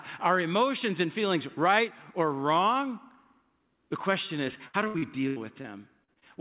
are emotions and feelings right or wrong? The question is, how do we deal with them?